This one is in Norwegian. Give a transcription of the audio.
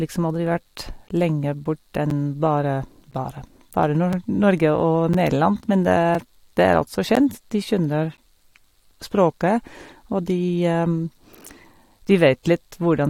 liksom aldri vært lenger bort enn bare bare bare nor Norge og Nederland, men det er der er alt så kjent, de skjønner språket og de de vet litt hvordan